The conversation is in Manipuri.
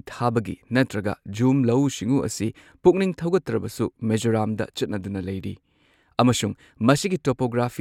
ꯊꯥꯕꯒꯤ ꯅꯠꯇ꯭ꯔꯒ ꯓꯨꯝ ꯂꯧꯎ ꯁꯤꯡꯎ ꯑꯁꯤ ꯄꯨꯛꯅꯤꯡ ꯊꯧꯒꯠꯇ꯭ꯔꯕꯁꯨ ꯃꯤꯖꯣꯔꯥꯝꯗ ꯆꯠꯅꯗꯨꯅ ꯂꯩꯔꯤ ꯑꯃꯁꯨꯡ ꯃꯁꯤꯒꯤ ꯇꯣꯄꯣꯒ꯭ꯔꯥꯐꯤꯗ